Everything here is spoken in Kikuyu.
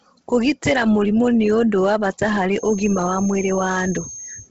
Kũgitĩra mũrimũ nĩ ũndũ wa bata harĩ ũgima wa mwĩrĩ wa andũ.